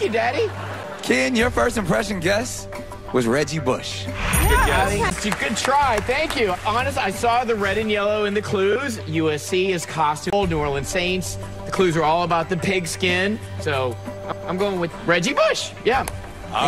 you, Daddy. Ken, your first impression guess was Reggie Bush. Yeah, okay. this a good try. Thank you. Honest, I saw the red and yellow in the clues. USC, his costume gold. New Orleans Saints, clues were all about the pigskin, so I'm going with Reggie Bush. Yeah. All